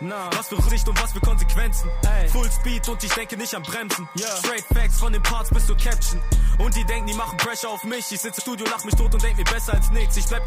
Nah. Was für Rücksicht und was für Konsequenzen. Ey. Full Speed und ich denke nicht an Bremsen. Yeah. Straight Facts von den Parts bis zur Caption. Und die denken, die machen Pressure auf mich. Ich sitz Studio, lach mich tot und denk mir besser als nix. Ich bleib